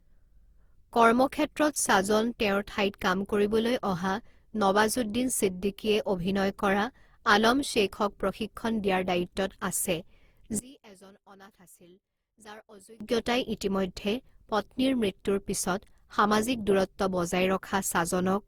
কৰ্মক্ষেত্ৰত ছাজন তেওঁৰ ঠাইত কাম কৰিবলৈ অহা নৱাজুদ্দিন ছিদ্দিকীয়ে অভিনয় কৰা আলম শ্বেইখক প্ৰশিক্ষণ দিয়াৰ দায়িত্বত আছে যি এজন অনাথ আছিল যাৰ অযোগ্যতাই ইতিমধ্যে পত্নীৰ মৃত্যুৰ পিছত সামাজিক দূৰত্ব বজাই ৰখা ছাজনক